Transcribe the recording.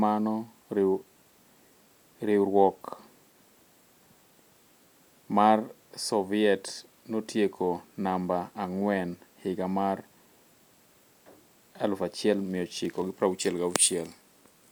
kamano riwryok mar Soviet notieko namba ang'wen higa mar 1966.